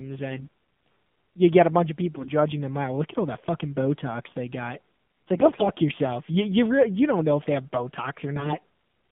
and you get a bunch of people judging them out. look at all that fucking Botox they got. It's like, go fuck yourself. You you really, you don't know if they have Botox or not.